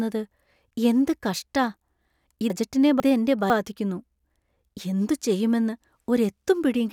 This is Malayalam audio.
എന്ത് കഷ്ടാ. ഇത് എന്‍റെ ബജറ്റിനെ ബാധിക്കുന്നു, എന്ത് ചെയ്യുമെന്ന് ഒരെത്തും പിടീം